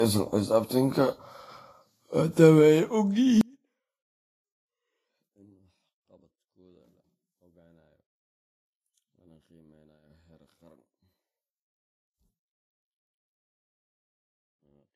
isla xisaabtanka, maadaama ay og yihiin in waxqabadkooda la ogaanayo lana qiimeynayo heer